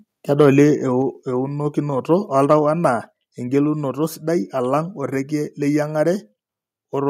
kedoli eunokinoto oltau anaa engelunoto sidai alang' oreikie leyieng'are